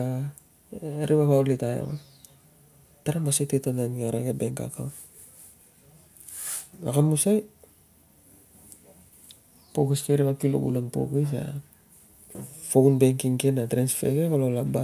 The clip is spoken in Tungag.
tara mas i toi ton ani kara ke bank account. A ka musai pokis ke ri vap kilo gulang okis, a phone banking ke na transfer ke k010 laba